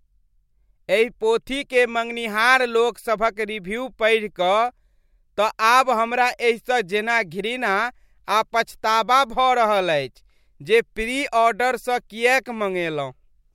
एहि पोथीकेँ मँगनिहार लोकसभक रिव्यू पढ़ि कऽ तँ आब हमरा एहिसँ जेना घृणा आ पछताबा भऽ रहल अछि जे प्री ऑर्डरसँ किएक मंगेलहुँ ।